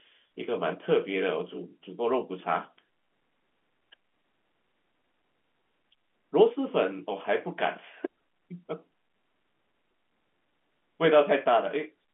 一个蛮特别的哦，我煮煮过肉骨茶，螺蛳粉我还不敢，味道太大了。因